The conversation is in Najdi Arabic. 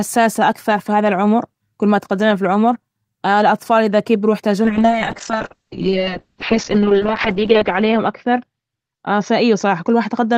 حساسة أكثر في هذا العمر، كل ما تقدمنا في العمر، الأطفال، إذا كيف كبرو يحتاجون عناية أكثر بحيث إنه الواحد يجلج عليهم أكثر، فأيوه صراحة كل الواحد تقدم